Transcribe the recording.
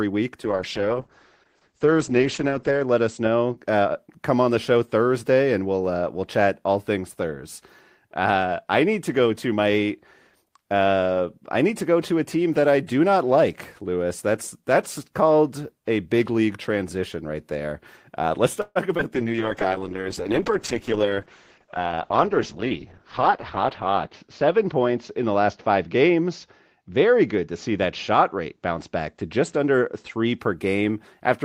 week to our show. Thurs Nation out there, let us know. Uh, come on the show Thursday, and we'll uh, we'll chat all things Thurs. Uh, I need to go to my uh, I need to go to a team that I do not like, Lewis. That's that's called a big league transition right there. Uh, let's talk about the New York Islanders, and in particular, uh, Anders Lee. Hot, hot, hot. Seven points in the last five games. Very good to see that shot rate bounce back to just under three per game after